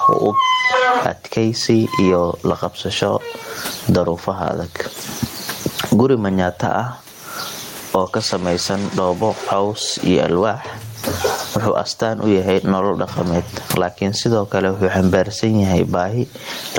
u eg adkaysi iyo la qabsasho duruufaha adag. Guri Manyatta ah oo ka samaysan dhoobo, caws, iyo alwaax, wuxuu astaan u yahay nolol dhaqameed, laakiin sidoo kale wuxuu xambaarsan yahay baahi